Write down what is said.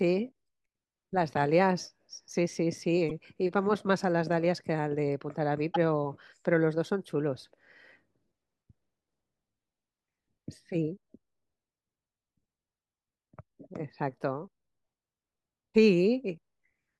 sí. Las dalias, sí, sí, sí. Y vamos más a las dalias que al de Puntarabí, pero, pero los dos son chulos. Sí, exacto. Sí,